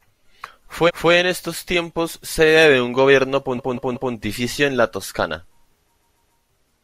Fue en estos tiempos sede de un gobierno pontificio en la Toscana.